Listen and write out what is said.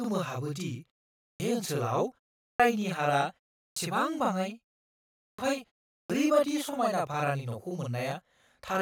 गोमोहाबो दि ओनसोलाव क्राइनि हारा एसेबां बाङाइ! बेवहाय ओरैबादि समायना भारानि न'खौ मोन्नाया